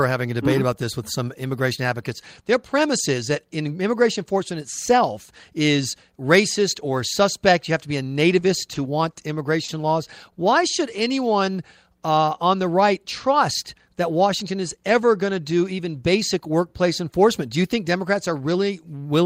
having a debate mm-hmm. about this with some immigration advocates. Their premise is that in immigration enforcement itself is racist or suspect. You have to be a nativist to want immigration laws. Why should anyone uh, on the right trust that Washington is ever going to do even basic workplace enforcement? Do you think Democrats are really willing